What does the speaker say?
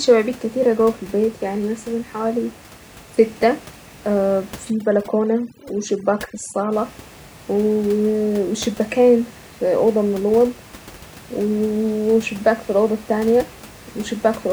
شبابيك كتيرة جوة في البيت يعني مثلا حوالي ستة وفي بلكونة وشباك في الصالة وشباكين في اوضة من الاوض وشباك في الاوضة التانية وشباك في